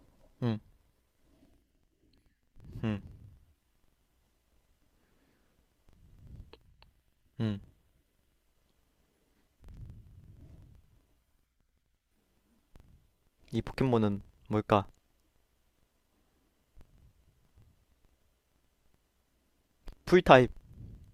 음. 음. 음. 이 포켓몬은 뭘까? 풀 타입.